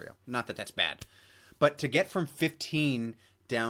Not that that's bad. But to get from 15 down